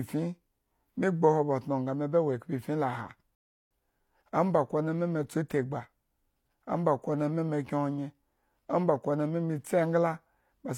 ekhpefin laha, amba konemi, me tsotigba, omba konemi me kye onyre, omba konemi metsi engla, ba